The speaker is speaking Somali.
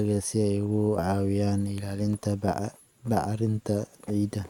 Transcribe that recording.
si ay uga caawiyaan ilaalinta bacrinta ciidda.